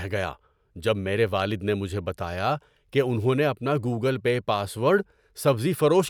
گیا جب میرے والد نے مجھے بتایا کہ انہوں نے اپنا گوگل پے پاس ورڈ سبزی فروش